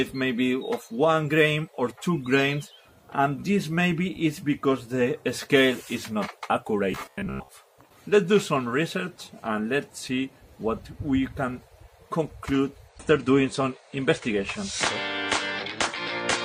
maybe of one grain or two grains and this maybe is because the scale is not accurate enough. Let's do some research and let's see what we can conclude after doing some investigation. So